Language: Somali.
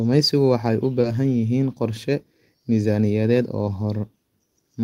Kalluumaysigu waxay u baahan yihiin qorshe miisaaniyadeed oo horumarineed.